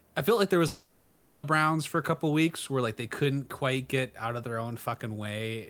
I felt like there was Browns for a couple weeks where like they couldn't quite get out of their own fucking way